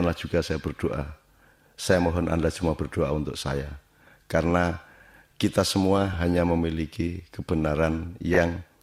juga saya berdoa. Saya mohon Anda semua berdoa untuk saya. Karena kita semua hanya memiliki kebenaran yang